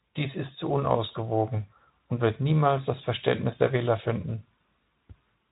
Dies ist zu unausgewogen und wird niemals das Verständnis der Wähler finden.